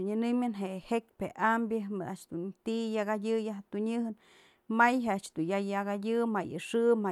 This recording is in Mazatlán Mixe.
dun nyanëmën, je jekyë je ambyë më a'ax dun ti'i yak jadyë yaj tunyëjën, may a'ax dun yak jadyë ma yë xë, ma